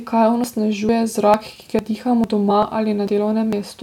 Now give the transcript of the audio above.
kaj onesnažuje zrak, ki ga dihamo doma ali na delovnem mestu.